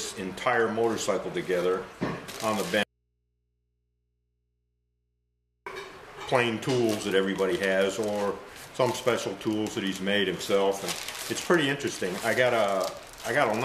this entire motorcycle together on the bench plain tools that everybody has or some special tools that he's made himself. And it's pretty interesting. I got a, I got a